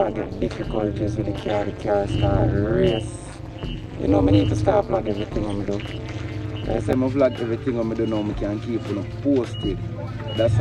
get difficulties with the car, the car start race. You know, I need to start vlog everything I do. Like I say, I vlog everything I do now, I can keep you know, posted. That's how